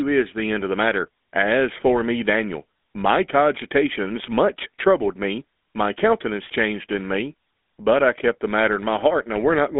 is the end of the matter. As for me, Daniel, my cogitations much troubled me, my countenance changed in me, but I kept the matter in my heart. Now, we're not going